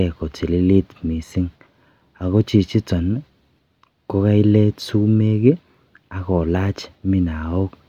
kotililit mising, ago chichiton iih kogaleet sumeek iih ak kolaach minaook